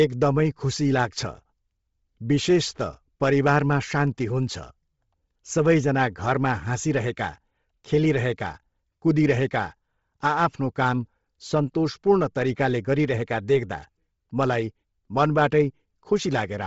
एकदमै खुसी लाग्छ। विशेष त परिवारमा शान्ति हुन्छ। सबैजना घरमा हाँसिरहेका, खेलिरहेका, कुदिरहेका आआफ्नो काम सन्तोषपूर्ण तरिकाले गरिरहेका देख्दा मलाई मनबाटै खुसी लागेर